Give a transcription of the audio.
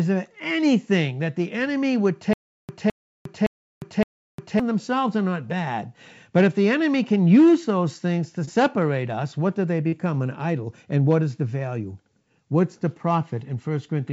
there anything that the enemy would take in themselves are not bad, but if the enemy can use those things to separate us, what do they become? An idol. And what is the value? What's the profit in 1 Corinthians